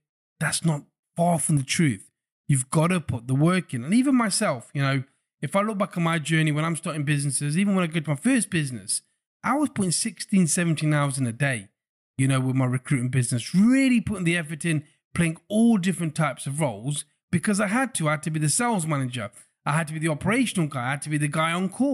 that's not far from the truth. You've got to put the work in. And even myself, you know, if I look back on my journey when I'm starting businesses, even when I go to my first business, I was putting 16, 17 hours in a day, you know, with my recruiting business, really putting the effort in, playing all different types of roles because I had to. I had to be the sales manager, I had to be the operational guy, I had to be the guy on call.